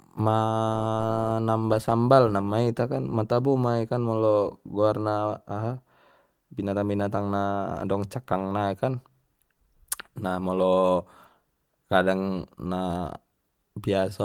ma-manamba sambal na ma ita kan ma tabo mai kan molo guarna aha binatang binatang nadong cakkang nai kan na molo kadang na biasona